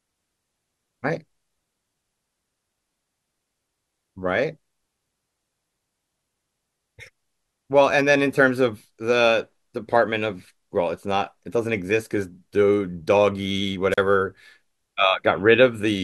right? Right? Well, and then in terms of the Department of, well, it's not, it doesn't exist because do doggy whatever uh, got rid of the